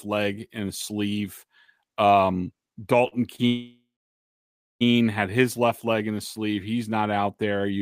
leg in a sleeve. Um, Dalton Keene had his left leg in his sleeve. He's not out there. You